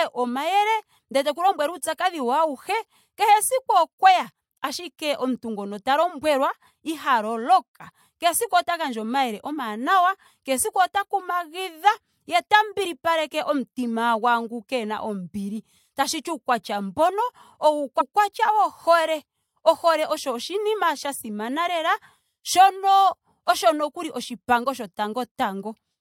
omayele. ndele teku lombwele uupyakadhi we auhe kehe esiku okweya. ashike omuntu ngono ta lombwelwa iha loloka. Kehe esiku ota gandja omayele omaanawa. kehe esiku ota kumagidha. ye ta mbilipaleke omutima gwaangu keena ombili. Tashiti uukwatya mbono wo uukwatya Nuukwatya wohole. ohole oyo oshinima sha simana lela. shono nokuli osho oshipango shotango tango tango.